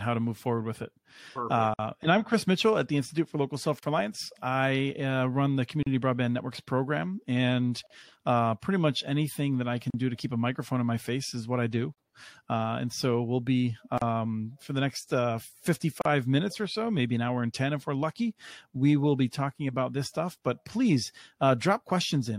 how to move forward with it. Uh, and I'm Chris Mitchell at the Institute for Local Self Reliance. I uh, run the Community Broadband Networks program, and uh, pretty much anything that I can do to keep a microphone in my face is what I do. Uh, and so we'll be um, for the next uh, 55 minutes or so, maybe an hour and 10 if we're lucky, we will be talking about this stuff. But please uh, drop questions in.